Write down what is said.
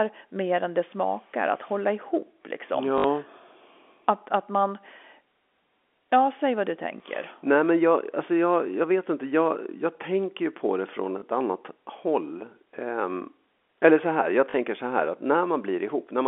mer än det smakar att hålla ihop liksom. Ja. Att, att man... Ja, säg vad du tänker. Nej, men jag, alltså jag, jag vet inte. Jag, jag tänker ju på det från ett annat håll. Um, eller så här, jag tänker så här att när man blir ihop, när man